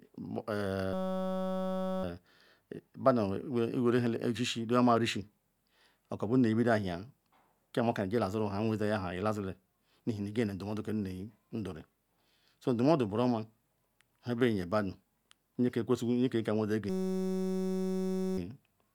Igweri le Isisi duwamaya Isi okobu nne bido ahiaya kam oka jiwa daziri nu ha Idaziride Ihe nu Ikene ndumuodu ka nne nduri so ndumuodu buruoma nha beye badu nye ke kwesiru nyeke ka nu anwaa yegea